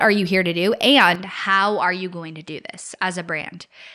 are you here to do? And how are you going to do this as a brand?